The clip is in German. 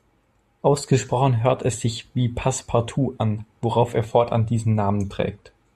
Ausgesprochen hört es sich wie "Passepartout" an, worauf er fortan diesen Namen trägt.